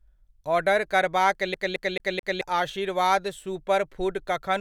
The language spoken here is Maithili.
ऑडर करबाक आशीर्वाद सुपर फ़ूड कखन